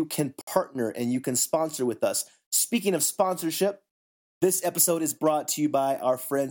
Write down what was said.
can partner and you can sponsor with us. Speaking of sponsorship, this episode is brought to you by our friends